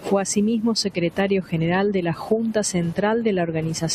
Fue asimismo secretario general de la Junta central de la organización